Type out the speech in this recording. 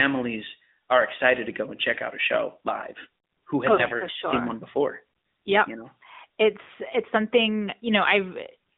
families are excited to go and check out a show live who had oh, never sure. seen one before. Yeah. You know? It's it's something, you know, I've